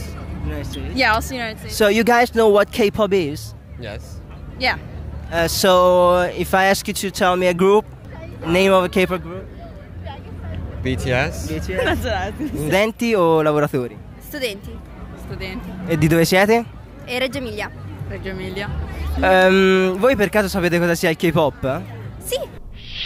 United States. Yeah, also United States. So you guys know what K-pop is? Yes. Yeah. Uh, so if I ask you to tell me a group, name of a K-pop group? BTS. BTS. Studenti o lavoratori? Studenti. Studenti. E di dove siete? E Reggio Emilia. Reggio Emilia. Um, voi per caso sapete cosa sia il K-pop? Sì.